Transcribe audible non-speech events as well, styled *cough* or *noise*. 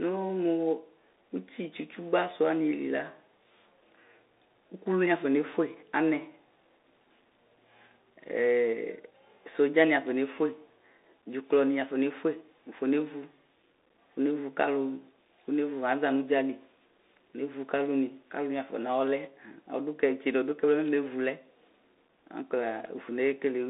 nʋ mʋ utsi tsʋtsʋgba sʋwanili la ʋkʋlʋni afɔnefʋe anɛ *hesitation* soɣani afɔnefue dzuklɔni afɔnefue ʋfɔnevʋ nevʋ kalʋ kʋnevʋ baza nʋ ʋdzali ʋnevʋ kalʋni afɔ nɔ lɛ ɔduku itsede ɔdʋ kɛ mɛ evʋlɛ dɔk ʋkɔne kele